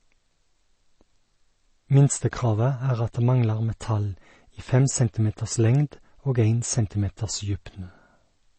Minstekravet er at det manglar metall i fem centimeters lengd og ein centimeters djupn.